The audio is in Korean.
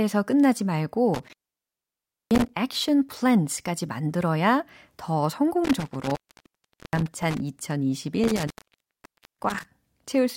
끝나지 말고 action plans까지 만들어야 더 성공적으로 2021년에 채울 수